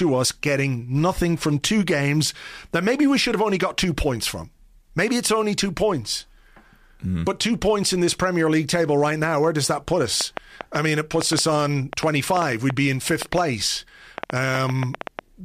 to us getting nothing from two games that maybe we should have only got two points from. Maybe it's only two points. Mm. But two points in this Premier League table right now, where does that put us? I mean, it puts us on 25. We'd be in fifth place. Um,